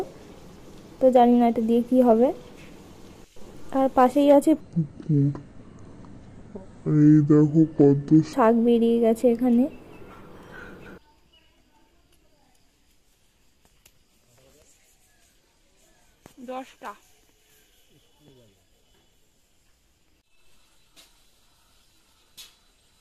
তো জানি না এটা দিয়ে কি হবে আর পাশেই আছে পুকুর আর এই দেখো কত শাক বেরিয়ে গেছে এখানে দশটা